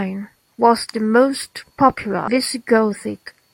was the most popular Visigothic